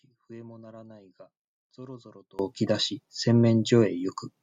し、笛も鳴らないが、ぞろぞろと起き出し、洗面所へゆく。